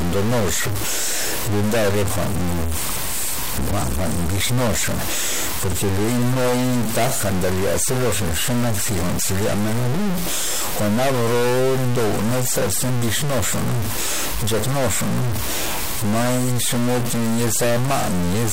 ndonuxa nda re jwa'n- jwa'n mbix nuxa por ke ley nuga tagaja ndalyaza loza per xenak thi jwa'n zelya mena uu jwa'na bro ndo zera ze mbix nuxa jwa'na nchak nuxa jwa'na, may xomod yoxa ma'na yeza